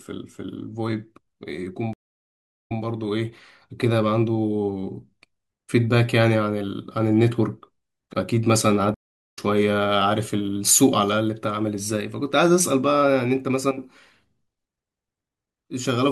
في ال... في الفويب يكون برضو إيه كده يبقى عنده فيدباك يعني عن ال... عن النتورك أكيد مثلا عدت شوية عارف السوق على الأقل بتاع عامل إزاي فكنت عايز أسأل بقى يعني أنت مثلا شغاله